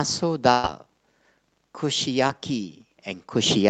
Masoor Dal Kushiyaki and Kushiyaki